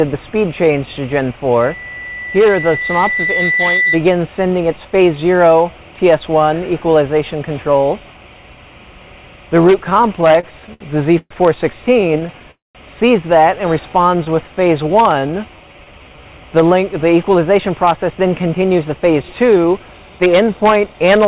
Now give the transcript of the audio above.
the speed change to Gen 4. Here, the Synopsys endpoint begins sending its phase 0 TS1 equalization controls. The root complex, the Z416, sees that and responds with phase 1. The, link, the equalization process then continues to phase 2. The endpoint